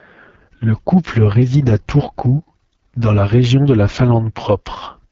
Le couple réside à Turku, dans la région de la Finlande propre.